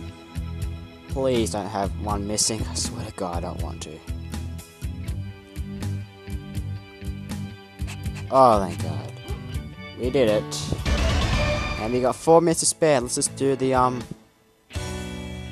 Please don't have one missing. I swear to God, I don't want to. Oh, thank God. We did it. And we got four minutes to spare. Let's just do the, um,